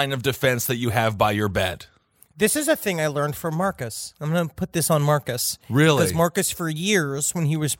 of defense that you have by your bed. This is a thing I learned from Marcus. I'm going to put this on Marcus. Really? Because Marcus, for years, when he was